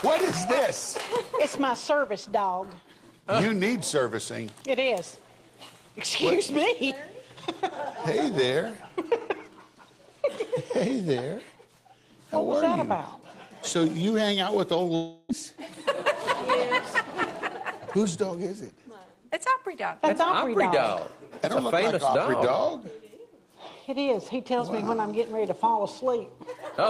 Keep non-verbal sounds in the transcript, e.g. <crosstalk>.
What is this? It's my service dog. You need servicing. It is. Excuse what? me. hey there. hey there. How what was that you? about? So you hang out with old ladies? <laughs> Whose dog is it? It's Opry Dog. That's it's Opry, Opry Dog. dog. that don't look like Opry dog. dog. It is. He tells wow. me when I'm getting ready to fall asleep.